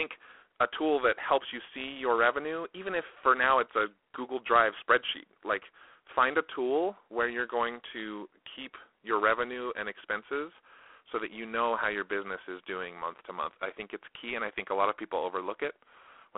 think a tool that helps you see your revenue, even if for now it's a Google Drive spreadsheet, like find a tool where you're going to keep your revenue and expenses so that you know how your business is doing month to month. I think it's key, and I think a lot of people overlook it when